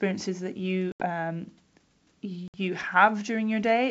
experiences that you um, you have during your day and